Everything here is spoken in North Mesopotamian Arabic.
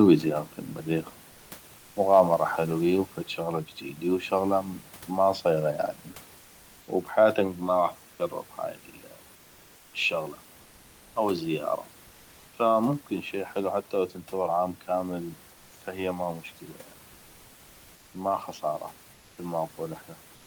زياره المريخ مغامره حلوي وفد شغله جديدي وشغله ما صيغه يعني وبحياتك ما غاح تتكرر هاي الشغله أو الزياره فممكن شي حلو حته لو تنتظر عام كامل يعني ما خساره مثل ما نقول احنا